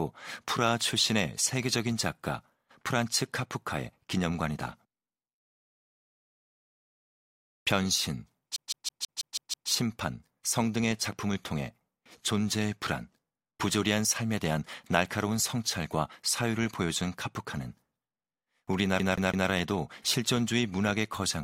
프라하 출신의 세계적인 작가 프란츠 카프카의 기념관이다. 변신, 심판, 성 등의 작품을 통해 존재의 불안, 부조리한 삶에 대한 날카로운 성찰과 사유를 보여준 카프카는 우리나라에도 실존주의 문학의 거장으로